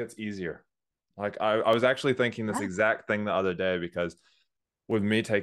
gets easier like I, I was actually thinking this exact thing the other day because with me taking